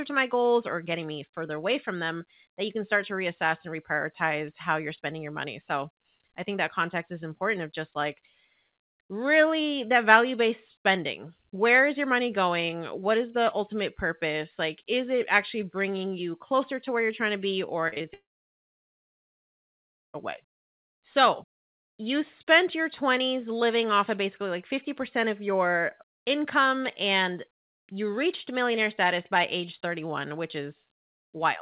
to my goals or getting me further away from them? That you can start to reassess and reprioritize how you're spending your money. So I think that context is important of just like really that value based spending. Where is your money going? What is the ultimate purpose? Like, is it actually bringing you closer to where you're trying to be or is away? So you spent your 20s living off of basically like 50% of your income and you reached millionaire status by age 31, which is wild.